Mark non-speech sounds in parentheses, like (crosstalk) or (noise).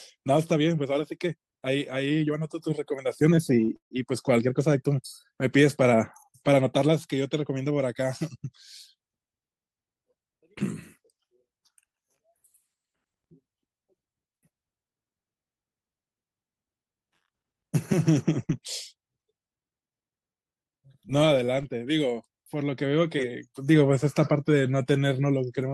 No, está bien, pues ahora sí que ahí, ahí yo anoto tus recomendaciones y, y pues cualquier cosa que tú me pides para, para anotarlas que yo te recomiendo por acá. (laughs) No, adelante, digo, por lo que veo que, digo, pues esta parte de no tener, no lo que queremos